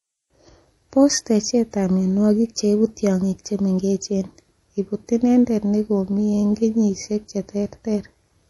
Bos techetab mionwogik cheibu tiongiik che mengechen ibut indet nekomii en kenyisiek che terter.